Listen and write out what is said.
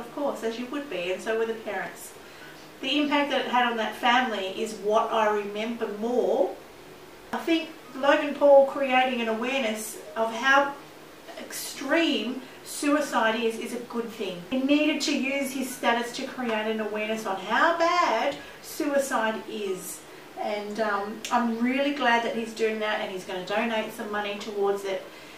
of course, as you would be, and so were the parents. The impact that it had on that family is what I remember more. I think Logan Paul creating an awareness of how extreme suicide is is a good thing. He needed to use his status to create an awareness on how bad suicide is and um, I'm really glad that he's doing that and he's going to donate some money towards it